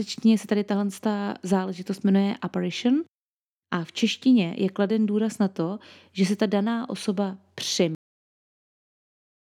angličtině se tady tahle záležitost jmenuje apparition a v češtině je kladen důraz na to, že se ta daná osoba přemístí,